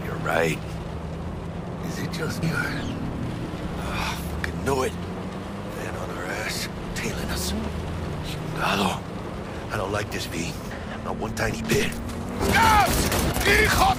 You're right. Is it just you? knew it. Then on her ass, tailing us. Chingado. I don't like this, V. Not one tiny bit. Scabs! Hijo